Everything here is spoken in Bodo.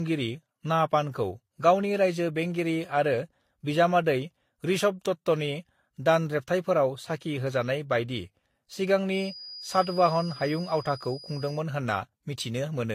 खुंगिरि नाहपानखौ गावनि रायजो बेंगिरि आरो बिजामादै ऋषभदत्तनि दानरेब्थायफोराव साखि होजानाय बायदि सिगांनि सातवाहन हायुं आवथाखौ खुंदोंमोन होनना मिथिनो मोनो।